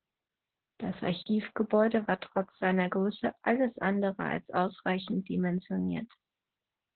Das Archivgebäude war trotz seiner Größe alles andere als ausreichend dimensioniert.